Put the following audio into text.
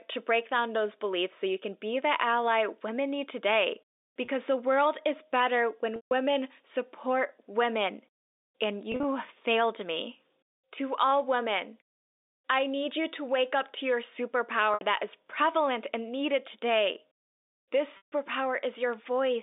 to break down those beliefs so you can be the ally women need today because the world is better when women support women. And you failed me. To all women, I need you to wake up to your superpower that is prevalent and needed today. This superpower is your voice.